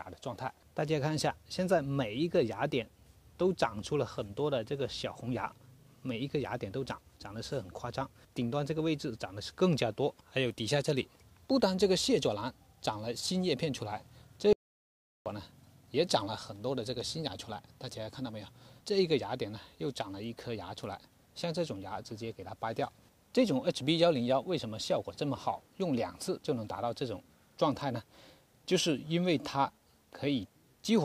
芽的状态。大家看一下，现在每一个芽点都长出了很多的这个小红芽，每一个芽点都长，长的是很夸张，顶端这个位置长的是更加多，还有底下这里，不单这个蟹爪兰长了新叶片出来。这果呢，也长了很多的这个新芽出来，大家看到没有？这一个芽点呢，又长了一颗芽出来。像这种芽，直接给它掰掉。这种 HB 幺零幺为什么效果这么好？用两次就能达到这种状态呢？就是因为它可以激活